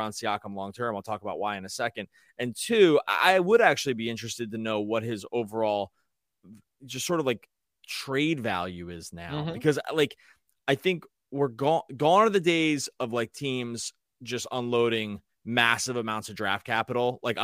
around Siakam long term. I'll talk about why in a second, and two, I would actually be interested to know what his overall just sort of like trade value is now mm-hmm. because uh, like I think we're gone gone are the days of like teams just unloading massive amounts of draft capital, like